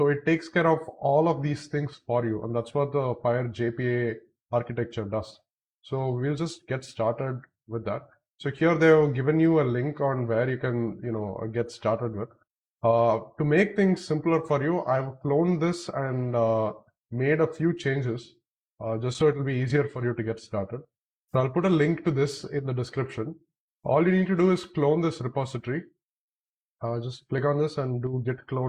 So it takes care of all of these things for you, and that's what the FHIR JPA architecture does. So we'll just get started with that. So here they have given you a link on where you can, you know, get started with. Uh, to make things simpler for you, I've cloned this and uh, made a few changes uh, just so it'll be easier for you to get started. So I'll put a link to this in the description. All you need to do is clone this repository. Uh, just click on this and do git clone